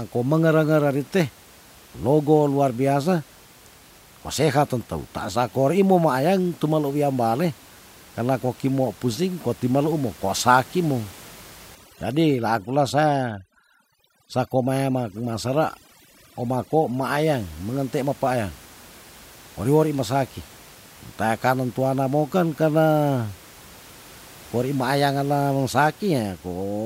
angko mengere ngere rinteh logo luar biasa ko sehat ten teu taasakori mo meaayang tumelu wiam bale karna kwa ki mo pusing kwa ti meluumo saki mo jadi laangkula sae sako meamak kemasera oma ko meaayang mengente mepeayang ori wori mesaki nteakan nen tuana moken kerne kori meayangela wong saki ya kou